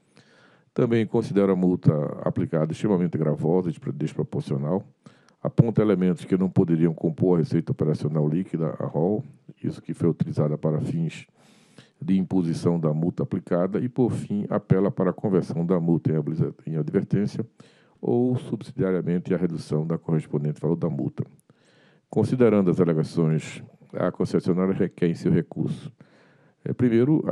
Também considera a multa aplicada extremamente gravosa e desproporcional aponta elementos que não poderiam compor a receita operacional líquida, a ROL, isso que foi utilizada para fins de imposição da multa aplicada e, por fim, apela para a conversão da multa em advertência ou, subsidiariamente, a redução da correspondente valor da multa. Considerando as alegações, a concessionária requer em seu recurso, eh, primeiro,